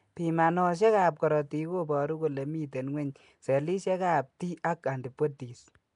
Pimanosiek ab korotik koboru kole miten ng'weny sellishek ab T ak antibodies